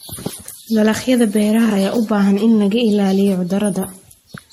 Dalagyada beeraha ayaa u baahan in laga ilaaliyo cudurrada.